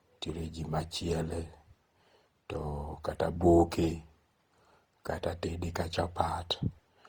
nitiere ji machiele to kata boke kata tede ka chapat,